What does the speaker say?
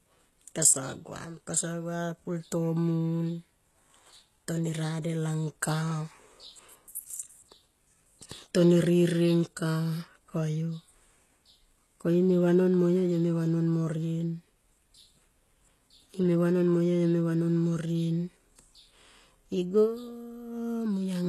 ka sa gua kasa gua pulto mun tone redel aug ka to ne ririe ngka ko yu. Ko ime vanon moyo. yo me vanom mo rien. E me vanon moyo. yo me vanon mo rien igo mui anga